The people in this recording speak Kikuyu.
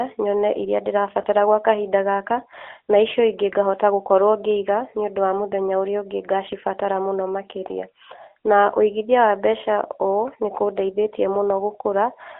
nyone iria ndĩrabatara gwa kahinda gaka, na icio ingĩ nĩ ngũhota gũkorwo ngĩiga, nĩũndũ wa mũthenya ũrĩa ũngĩ ngacibatara mũno makĩria. Na ũigithia wa mbeca ũũ, nĩkũndeithĩtie mũno gũkũra